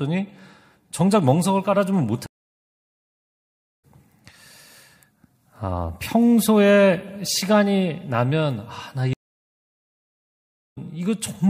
정작 멍석을 깔아주면 아, 평소에 시간이 나면, 아, 나 이런, 이거 정말